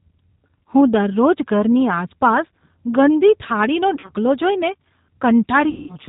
હું દરરોજ ઘરની આસપાસ ગંદી થાળીઓ ઢગલો જોઈને કંટાળી